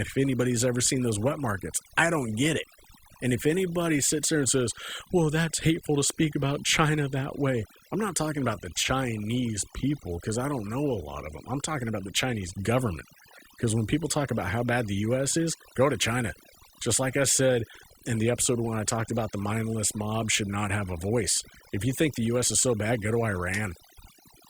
if anybody's ever seen those wet markets. I don't get it. And if anybody sits there and says, well, that's hateful to speak about China that way, I'm not talking about the Chinese people because I don't know a lot of them. I'm talking about the Chinese government. Because when people talk about how bad the US is, go to China. Just like I said in the episode when I talked about the mindless mob should not have a voice. If you think the US is so bad, go to Iran.